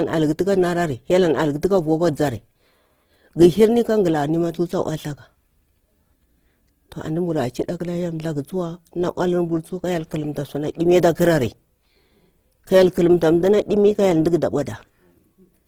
an aluktu ka nalari, hyel an auktu ka nalari, hyel an aluktu ka vukwa thari gu hirni ma ka ghani ma tsa oltha ga to antu mbura chidi akula hyel thaku tsuwa tsana olumburu ka hyel ƙalumta suna ɗini ta mda na ɗimi ka hyel duk ɗabwada